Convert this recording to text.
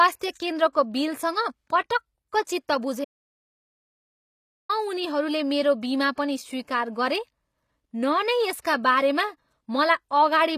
स्वास्थ्य केन्द्रको बिलसँग पटक्क चित्त बुझेको उनीहरूले मेरो बिमा पनि स्वीकार गरे न नै यसका बारेमा मलाई अगाडिबाटै